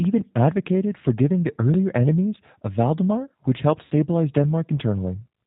even advocated forgiving the earlier enemies of Valdemar, which helped stabilize Denmark internally.